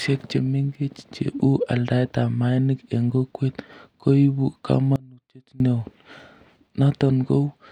che mengech cheu aldaet ap maainik en kokwet koipu kamanutiet neo. Noton ko